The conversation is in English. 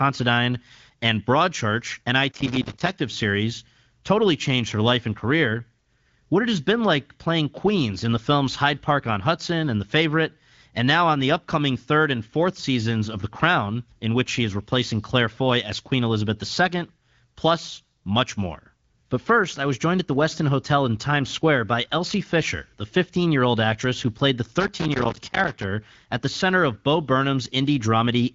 Considine, and Broadchurch, an ITV detective series, totally changed her life and career, what it has been like playing Queens in the films Hyde Park on Hudson and The Favorite, and now on the upcoming third and fourth seasons of The Crown, in which she is replacing Claire Foy as Queen Elizabeth II, plus much more. But first, I was joined at the Westin Hotel in Times Square by Elsie Fisher, the 15 year old actress who played the 13 year old character at the center of Bo Burnham's indie dramedy